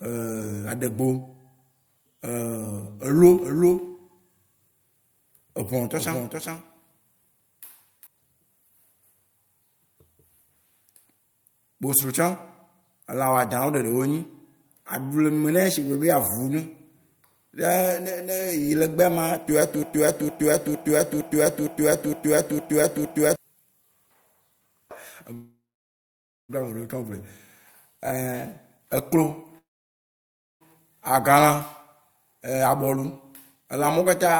aɖegbo, elo, eʋɔn ŋutɔ tsã. Bosro tsã. Elã wɔ adã wó ɖeɖe wó nyi. Aɖu le nume na eya shi gbe be avu ene. Ne ne eyi le gbea eklo, agãlã, abɔlu, elã mawó kpata,